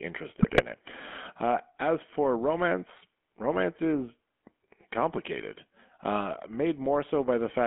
interested in it. Uh, as for romance, romance is complicated. Uh, made more so by the fact